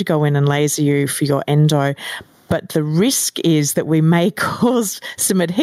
to go in and laser you for your endo, but the risk is that we may cause some